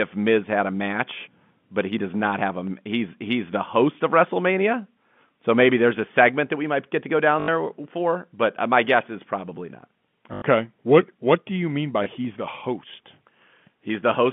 if Miz had a match, but he does not have a. He's he's the host of WrestleMania, so maybe there's a segment that we might get to go down there for. But uh, my guess is probably not. Okay. What What do you mean by he's the host? he's the host